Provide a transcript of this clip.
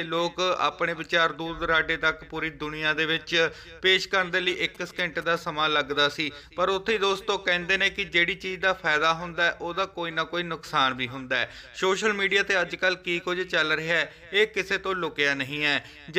ਲੋਕ ਆਪਣੇ ਆਪਣੇ ਵਿਚਾਰ ਦੂਰ ਦਰਾਡੇ ਤੱਕ ਪੂਰੀ ਦੁਨੀਆ ਦੇ ਵਿੱਚ ਪੇਸ਼ ਕਰਨ ਦੇ ਲਈ 1 ਸਕਿੰਟ ਦਾ ਸਮਾਂ ਲੱਗਦਾ ਸੀ ਪਰ ਉੱਥੇ ਦੋਸਤੋ ਕਹਿੰਦੇ ਨੇ ਕਿ ਜਿਹੜੀ ਚੀਜ਼ ਦਾ ਫਾਇਦਾ ਹੁੰਦਾ ਹੈ ਉਹਦਾ ਕੋਈ ਨਾ ਕੋਈ ਨੁਕਸਾਨ ਵੀ ਹੁੰਦਾ ਹੈ ਸੋਸ਼ਲ ਮੀਡੀਆ ਤੇ ਅੱਜ ਕੱਲ ਕੀ ਕੁਝ ਚੱਲ ਰਿਹਾ ਹੈ ਇਹ ਕਿਸੇ ਤੋਂ ਲੁਕਿਆ ਨਹੀਂ ਹੈ